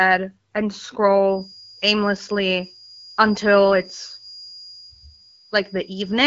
bed and scroll aimlessly until it's like the evening